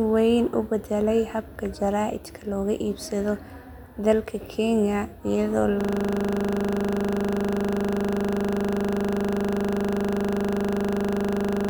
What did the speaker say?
weyn u bedelay habka jaraaidka looga iibsado dalka kenya iyadoo